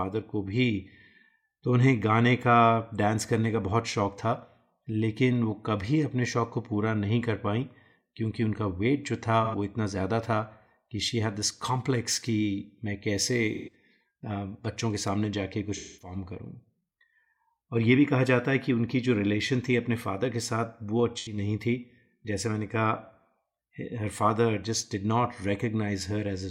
father को भी तो उन्हें गाने का डांस करने का बहुत शौक़ था लेकिन वो कभी अपने शौक़ को पूरा नहीं कर पाई क्योंकि उनका वेट जो था वो इतना ज़्यादा था कि शी हैड दिस कॉम्प्लेक्स कि मैं कैसे बच्चों के सामने जाके कुछ करूं और ये भी कहा जाता है कि उनकी जो रिलेशन थी अपने फादर के साथ वो अच्छी नहीं थी जैसे मैंने कहा her father just did not recognize her as